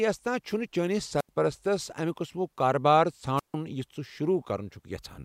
اسنا چھنہٕ چٲنِس سرپرستس امہِ قٕسمُك كاربار ژھانڈُن یُس ژٕ شروع كرُن چھکھ یژھان۔